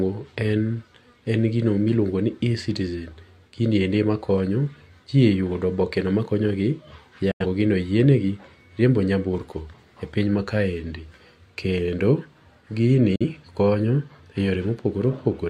en, en gino mi iluongo ni eCitizen giniendi emakonyo ji e yudo obokeno makonyogi yango' gino oyienegi riembo nyamburko e piny ma kaendi. Kendo gini konyo e yore ma opogore opogore